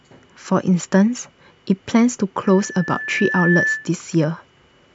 for instance IT plans to close about three outlets this year